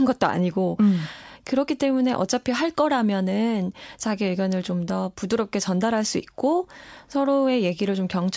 것도 아니고 음. 그렇기 때문에 어차피 할 거라면은 자기 의견을 좀 더 부드럽게 전달할 수 있고 서로의 얘기를 좀 경청할